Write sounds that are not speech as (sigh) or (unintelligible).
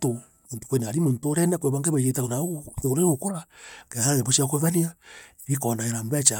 nontu kwina aarimu nturene, kwi baangi beejite nau nthiguru iigukura (unintelligible) nyomba cia (unintelligible) iria ikoonaira mbeecha